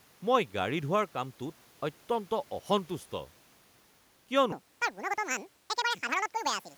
মই গাড়ী ধোৱাৰ কামটোত অত্যন্ত অসন্তুষ্ট কিয়নো তাৰ গুণগত মান একেবাৰে সাধাৰণতকৈও বেয়া আছিল।